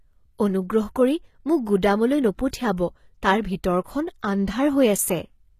অনুগ্ৰহ কৰি মোক গুদামলৈ নপঠিয়াব। তাৰ ভিতৰখন আন্ধাৰ হৈ আছে।